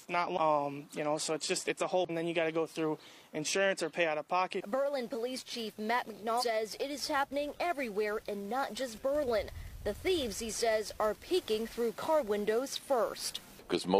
not Um, you know, so it's just, it's a whole Then you got to go through insurance or pay out of pocket. Berlin Police Chief Matt McNally says it is happening everywhere and not just Berlin. The thieves, he says, are peeking through car windows first because